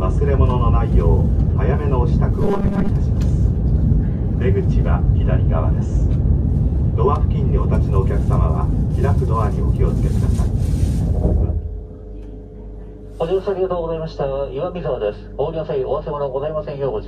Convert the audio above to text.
忘れ物のないよう早めのお支度をお願いいたします出口は左側ですドア付近にお立ちのお客様は開くドアにお気をつけくださいご乗車ありがとうございました岩見沢ですお降りなさいお忘れ物ございませんようご注